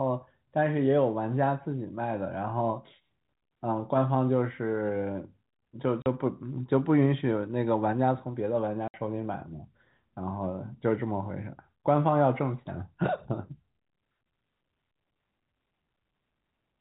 后但是也有玩家自己卖的，然后，嗯、官方就是就就不就不允许那个玩家从别的玩家手里买嘛，然后就是这么回事，官方要挣钱。